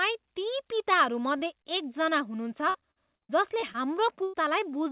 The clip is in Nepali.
ती पिताहरू मध्ये एकजना हुनुहुन्छ जसले हाम्रो पुस्तालाई